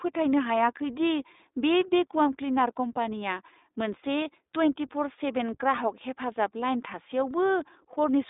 फोथायनो हायाखै दि बे भेकुवाम क्लिनार कम्पानीया मोनसे ट्वेनटिफ'र सेभेन ग्राहक हेफाजाब लाइन थासेयावबो हरनि